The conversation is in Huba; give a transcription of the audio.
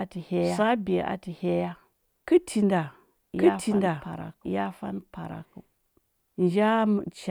sa biya atɚ hya ya kɚti nda, ya fani farakɚu